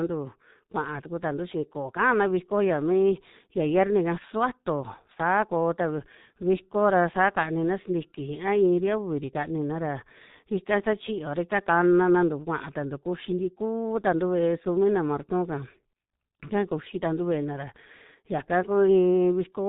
tanantu, kuaa tuku tantu chi koo kana viko ya mii ya yierni'ka, subato sa koo ta viko ra saa kanina sintiki a iinri a uviri kanina ra, ika sa chiyoa ika kana nantu kua tantu kuxi ntikuu tantu ve'e su mi na marton'ka, ika kuxi tantu ve'ena ra yaka ku iin